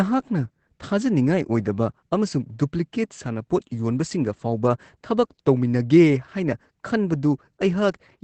ꯅꯍꯥꯛꯅ ꯊꯥꯖꯅꯤꯡꯉꯥꯏ ꯑꯣꯏꯗꯕ ꯑꯃꯁꯨꯡ ꯗꯨꯄ꯭ꯂꯤꯀꯦꯠ ꯁꯥꯟꯅꯄꯣꯠ ꯌꯣꯟꯕꯁꯤꯡꯒ ꯐꯥꯎꯕ ꯊꯕꯛ ꯇꯧꯃꯤꯟꯅꯒꯦ ꯍꯥꯏꯅ ꯈꯟꯕꯗꯨ ꯑꯩꯍꯥꯛ